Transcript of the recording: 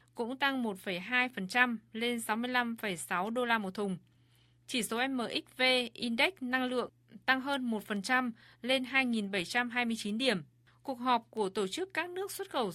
cũng tăng 1,2% lên 65,6 đô la một thùng. Chỉ số MXV Index năng lượng tăng hơn 1% lên 2.729 điểm cuộc họp của Tổ chức các nước xuất khẩu